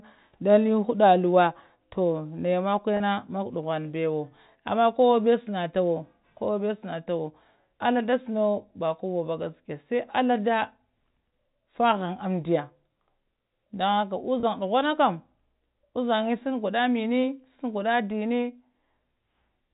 allan huɗa luwa toh naya maƙiwiya maƙwo a duhanaɓayowo ama ƙowa bewa shana hawa ƙowa bew shanttama alla da shanowo ɓa kowa ɓa gaskiya sai alla ɗa faha ghan amɗiya don hakka uzang duhuna kam uzange shan tah gudda mini shanta gudda dinni